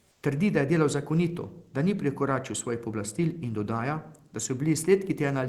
Trdi, da je delal zakonito, da ni prekoračil svojih pooblastil in dodaja, da so bili izsledki te